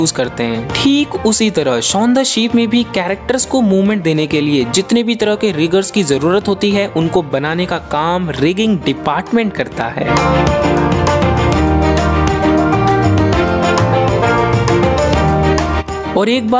करते हैं ठीक उसी तरह शॉन द शीप में भी कैरेक्टर्स को मूवमेंट देने के लिए जितने भी तरह के रिगर्स की जरूरत होती है उनको बनाने का काम रिगिंग डिपार्टमेंट करता है और एक